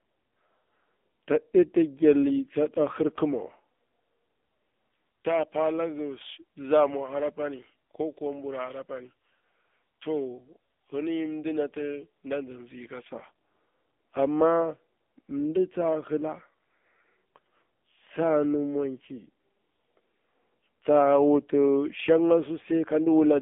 tsaɗetagilli tsaɗeta hir kimawa, ta palanga bza amwa hara pani ko bura hara pani, gini mdi nati ɗa nzinzika tsa. Amma mɗi tsa lula, tsa nu mwanki, tsa wuti shangsu sai kan wuk a